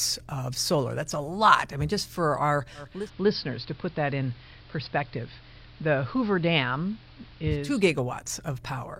of solar. That's a lot. I mean, just for our listeners to put that in perspective, the Hoover Dam is two gigawatts of power.